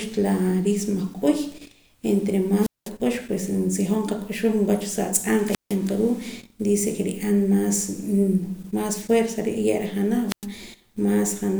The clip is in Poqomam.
la riis mahk'uy entre maas nak'ux pues si hoj nqak'uxum wach sa atz'aam qa ruuu' dice ke nri'an mas mas fuerza nriye' reh janaj maas janaj